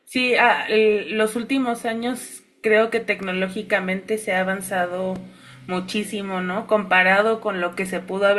sí, a- el- los últimos años creo que tecnológicamente se ha avanzado muchísimo, ¿no? Comparado con lo que se pudo